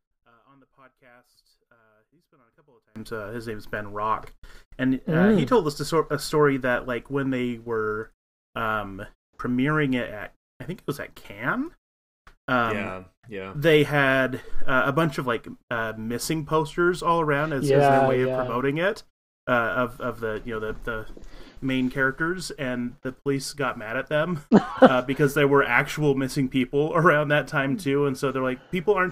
uh, on the podcast. Uh, he's been on a couple of times. Uh, his name's Ben Rock, and uh, mm. he told us a, a, story that like when they were um premiering it at I think it was at Cannes. Um, yeah, yeah. They had uh, a bunch of like uh, missing posters all around as, yeah, as their way yeah. of promoting it, uh, of of the you know the the main characters, and the police got mad at them uh, because there were actual missing people around that time too, and so they're like, people aren't